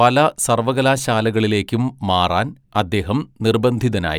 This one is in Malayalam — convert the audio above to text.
പല സർവ്വകലാശാലകളിലേക്കും മാറാൻ അദ്ദേഹം നിർബന്ധിതനായി.